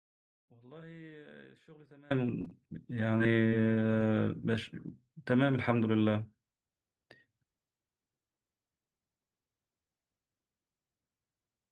تمام يعني آه، باش تمام الحمد لله